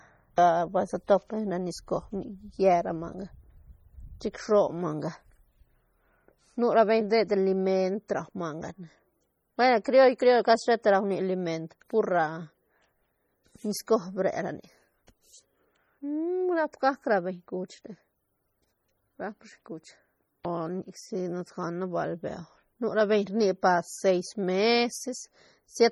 ba se top beñ ra nis cob nic lle ra manga chic rob manga nu ra beñ rdei liment rua manga ne hue crioll- crioll casi sheta rua nic liment pur a nis cob re ra nic rap gac ra beñ cuch re rap shi cuch nic si nac gana bal beu nu ra beñ rni pas sies meses siete